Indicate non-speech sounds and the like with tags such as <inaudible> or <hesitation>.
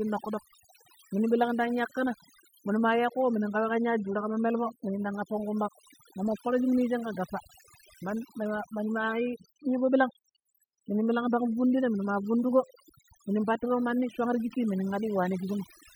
shin nogƙuɗoƙ, minu ɓirag ndang yəƙƙinaminu ma. yaƙƙuƙo minun ndang yun yashii jura ƙan melbo minu ndang appon ƙumbam, ummo foro shi minu yishi ƙa gappa. <hesitation> minu ma ɗiƙo ɓirang minuɓirang ang fundina minu ma funduƙo minu patturon manni scwang ti chikki minu ndang aɗi wani kisshimmo,